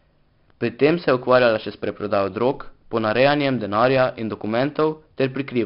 Pri tem se je ukvarjala še s preprodajo drog, ponarejanjem denarja in dokumentov ter